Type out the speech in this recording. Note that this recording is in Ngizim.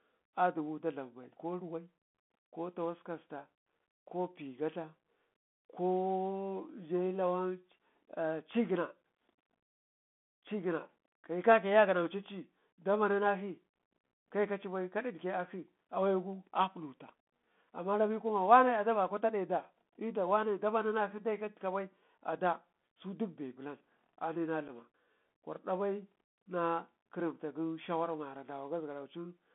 adumu da dlam bai ko ruwai ko tawas kasta ko pii gadla ko yelan cii gəna ka kakə yaganaucinci da manunekshi kaikekshi bai ka dikke akshi awayugu a pulute, amma rami kun ma wane adaba kwa tade ɗa l'da wane da manunekshi dai ka tikka bai ada sudila be blan anina luman kwarda bai na kərrimta gən shawar wara dauwa gasgaraucin